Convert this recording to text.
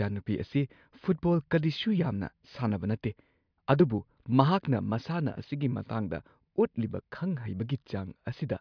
ꯏꯆꯥꯅꯨꯄꯤ ꯑꯁꯤ ꯐꯨꯠꯕꯣꯜ ꯀꯔꯤꯁꯨ ꯌꯥꯝꯅ ꯁꯥꯟꯅꯕ ꯅꯠꯇꯦ ꯑꯗꯨꯕꯨ ꯃꯍꯥꯛꯅ ꯃꯁꯥꯟꯅ ꯑꯁꯤꯒꯤ ꯃꯇꯥꯡꯗ ꯎꯠꯂꯤꯕ ꯈꯪ-ꯍꯩꯕꯒꯤ ꯆꯥꯡ ꯑꯁꯤꯗ